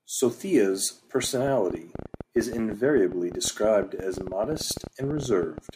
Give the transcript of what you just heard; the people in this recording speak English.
Sothea's personality is invariably described as modest and reserved.